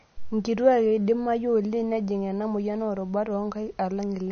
Nkituak eidimayu oleng' nejing' ena moyian rubat oonkaik alang'